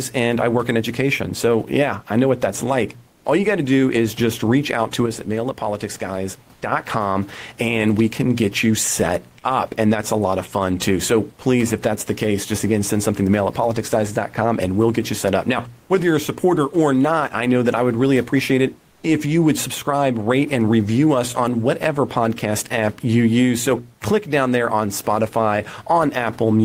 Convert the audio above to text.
and I work in education. So, yeah, I know what that's like all you got to do is just reach out to us at mail at politicsguys.com and we can get you set up. And that's a lot of fun too. So please, if that's the case, just again, send something to mail at politicsguys.com and we'll get you set up. Now, whether you're a supporter or not, I know that I would really appreciate it if you would subscribe, rate, and review us on whatever podcast app you use. So click down there on Spotify, on Apple